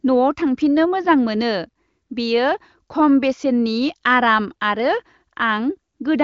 न'आव थांफिननो मोजां मोनो। बेयो खम बेसेननि, आराम आरो आं गोदान